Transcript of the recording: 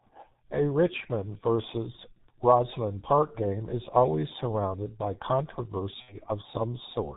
A Richmond versus Rosslyn Park game is always surrounded by controversy of some sort.